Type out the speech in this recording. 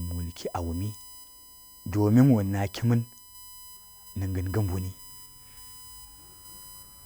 ma wulki a wumi domin wa naki man na ganga mbuni,